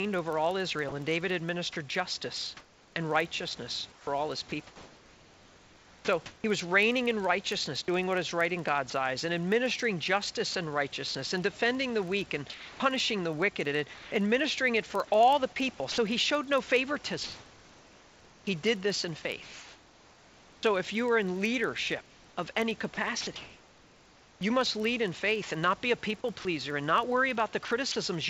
over all Israel and David administered justice and righteousness for all his people. So he was reigning in righteousness, doing what is right in God's eyes, and administering justice and righteousness, and defending the weak, and punishing the wicked, and administering it for all the people. So he showed no favoritism. He did this in faith. So if you are in leadership of any capacity, you must lead in faith and not be a people pleaser and not worry about the criticisms